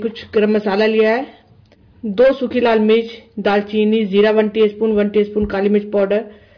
कुछ गर्म मसाला लिया है दो सूखी लाल मिर्च दालचीनी ज़ीरा one teaspoon one teaspoon काली मिर्च पाउडर